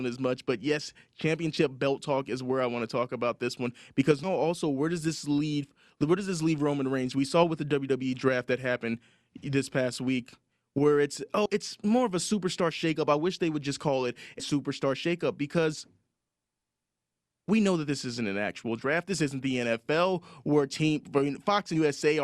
as much, but yes, championship belt talk is where I want to talk about this one because also where does this lead? Where does this leave Roman Reigns? We saw with the WWE draft that happened this past week where it's oh, it's more of a superstar shakeup. I wish they would just call it a superstar shakeup because we know that this isn't an actual draft. This isn't the NFL where team Fox and USA